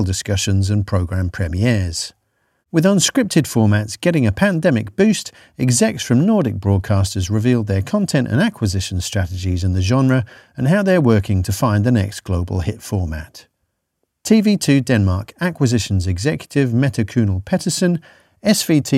discussions, and programme premieres. With unscripted formats getting a pandemic boost, execs from Nordic broadcasters revealed their content and acquisition strategies in the genre and how they're working to find the next global hit format. TV2 Denmark acquisitions executive Mette Kunal Pettersen SVT